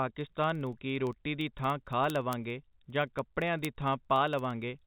ਪਾਕਿਸਤਾਨ ਨੂੰ ਕੀ ਰੋਟੀ ਦੀ ਥਾਂ ਖਾ ਲਵਾਂਗੇ ਜਾਂ ਕੱਪੜਿਆਂ ਦੀ ਥਾਂ ਪਾ ਲਵਾਂਗੇ!